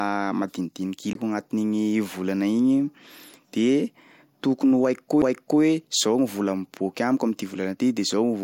raha madinidiniky ilaiko agnatin'igny volana igny de tokony ho haiko koa hoe zao gny vola miboaky amiko am'ty volana ty de zao